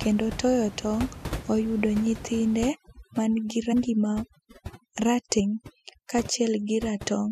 kendo toyo tong', oyudo nyithinde man gi range ma rateng' kaachiel gi ratong'